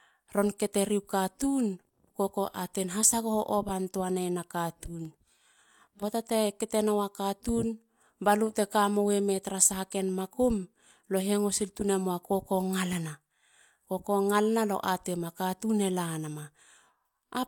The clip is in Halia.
keteriu katun. koko aten hasagoho ovatua neieena katun. poata te keterua katun. balu te kamui me tara sahaken makum. lue hengo sil tun ne mou a koko e ngalana. koko ngalana. lo atem. a katun e lanama.